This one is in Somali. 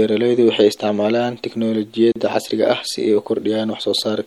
Beeraleydu waxay isticmaalaan tignoolajiyada casriga ah si ay u kordhiyaan wax soo saarka.